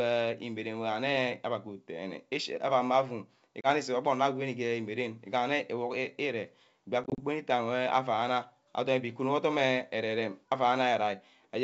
ke îmeˈrene woh abeh agot then-ner. íchi amangˈmme afu ke imerene ígaˈnne ke a work work ire. anytíme avane adornibi ikunowor ke areí-rem. ayen